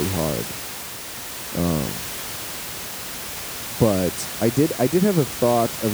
hard. Um, but I did I did have a thought of